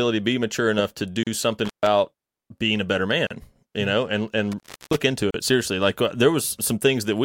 Be mature enough to do something about being a better man you mm. know, and and look into it seriously. Like uh, there was some things that we